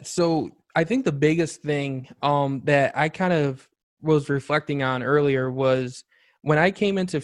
so i think the biggest thing um that i kind of was reflecting on earlier was when i came into